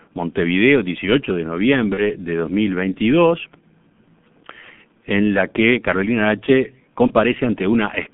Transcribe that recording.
Montevideo, 18 de noviembre de 2022, en la que Carolina H. comparece ante una